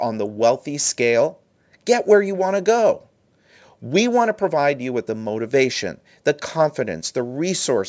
on the wealthy scale, get where you want to go. We want to provide you with the motivation, the confidence, the resources,